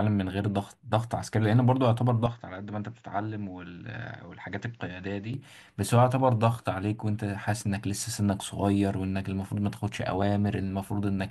من غير ضغط ضغط عسكري لان برضه يعتبر ضغط على قد ما انت بتتعلم وال آه، والحاجات القياديه دي بس هو يعتبر ضغط عليك وانت حاسس انك لسه سنك صغير وانك المفروض ما تاخدش اوامر المفروض انك